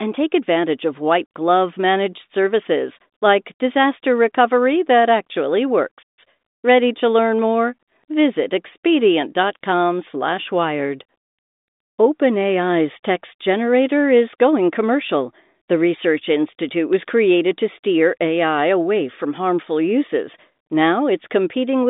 and take advantage of white glove managed services like disaster recovery that actually works. Ready to learn more? Visit expedient.com/wired. OpenAI's text generator is going commercial the Research Institute was created to steer AI away from harmful uses. Now it's competing